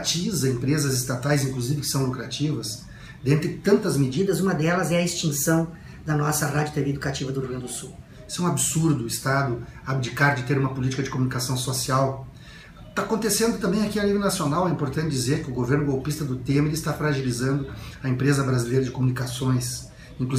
privatiza empresas estatais, inclusive que são lucrativas, dentre tantas medidas, uma delas é a extinção da nossa Rádio TV Educativa do Rio Grande do Sul. Isso é um absurdo, o Estado abdicar de ter uma política de comunicação social. Está acontecendo também aqui a nível nacional, é importante dizer que o governo golpista do Temer está fragilizando a empresa brasileira de comunicações, inclusive